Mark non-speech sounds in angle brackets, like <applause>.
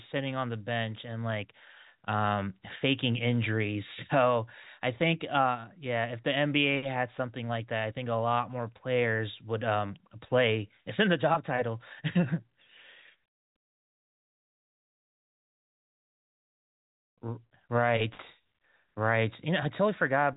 sitting on the bench and like um faking injuries. <laughs> So I think uh yeah, if the NBA had something like that, I think a lot more players would um play. It's in the job title. <laughs> R- Right. Right. You know, I totally forgot